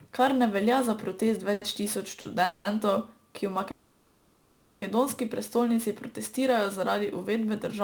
kar ne velja za protest več tisoč študentov, ki v makedonski prestolnici protestirajo zaradi uvedbe